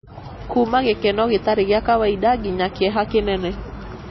kuuma gĩkeno gĩtarĩ gĩa kawaida nginya kĩeha kĩnene.